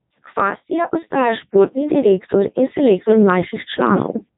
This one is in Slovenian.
Hvastija ostaja športni direktor in selektor mlajših članov.